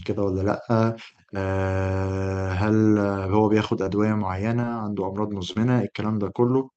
كده ولا لأ آه، هل آه، هو بياخد أدوية معينة عنده أمراض مزمنة الكلام ده كله